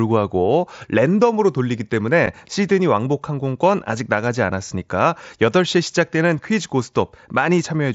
불구하고 랜덤으로 돌리기 때문에 시드니 왕복 항공권 아직 나가지 않았으니까 8시에 시작되는 퀴즈 고스톱 많이 참여해